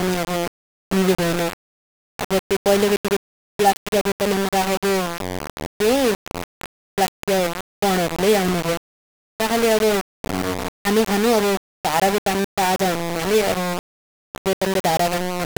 पनि अब निगो भ्यैन । अब त्यो कैल बटिगो प्लाष्टिगा बोत्तलैनो राखेगो त्यो प्लाष्टिगा कणहरु लै आउन्या भ्या । तासाइले अब खानुखानु अब धारागो पानी ताजा हुने हुनाले अब बोतल रे धारागा मध्येमी